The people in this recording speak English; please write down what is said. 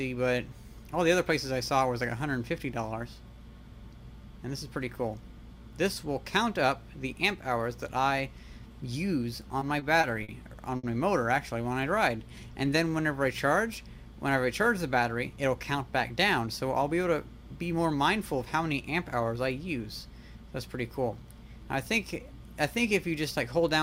but all the other places I saw was like $150. And this is pretty cool. This will count up the amp hours that I use on my battery, on my motor actually, when I ride. And then whenever I charge, whenever I charge the battery, it'll count back down. So I'll be able to be more mindful of how many amp hours I use. That's pretty cool. I think I think if you just like hold down